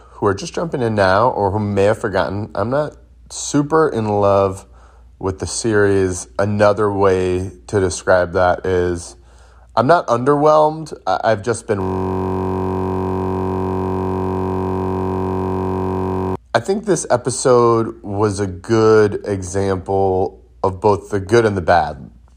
who are just jumping in now or who may have forgotten, I'm not super in love with the series. Another way to describe that is I'm not underwhelmed, I've just been I think this episode was a good example of both the good and the bad.